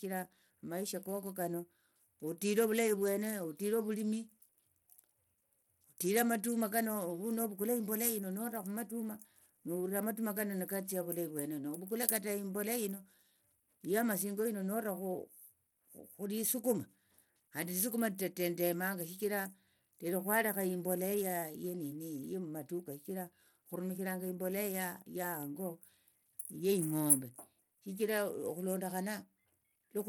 shichira amaisha amaisha koko kano otire ovulayi vwene otire ovulimi otire amatuma kano nikatsia ovulayi vwene novukule kata imboleya hino ya amasingo hino norakhu khulisukuma khandi lisukuma litetendemanga shichira lero khwalekha imboleya ya mmaduka shichira khurumishiranga imboleya ya hango ye yi ing'ombe shichira okhulondokhana